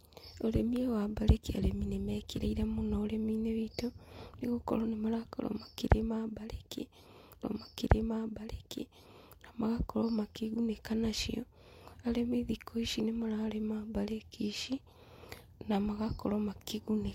Ũrĩmi ũyũ wa mbarĩki arĩmi nĩ mekĩrĩire mũno ũrĩmi-inĩ witũ, nĩgũkorwo nĩ marakorwo makĩrĩma mbarĩki, na magakorwo makĩgunĩka nacio, arĩmi thikũ ici nĩ mararĩma mbarĩki ici, na magakorwo makĩgunĩka,